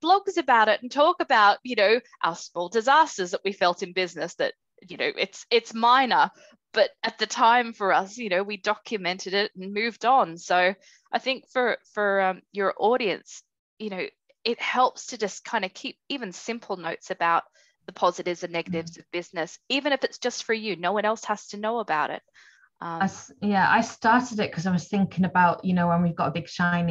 blogs about it and talk about you know our small disasters that we felt in business that you know it's it's minor but at the time for us you know we documented it and moved on so i think for for um, your audience you know it helps to just kind of keep even simple notes about the positives and negatives mm. of business even if it's just for you no one else has to know about it um, I, yeah i started it because i was thinking about you know when we've got a big shiny